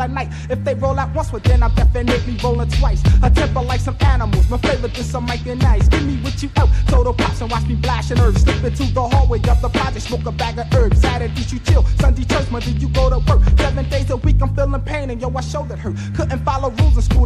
night. If they roll out once, well then I'm definitely rolling twice. A temper like some animals, my favorite is some Mike and Ice. Give me what you out, total pops and watch me blast her. herbs. Slip into the hallway of the project, smoke a bag of herbs. Saturday, you chill. Sunday church, Monday you go to work. Seven days a week, I'm feeling pain, and yo, I show that hurt. Couldn't follow rules in school,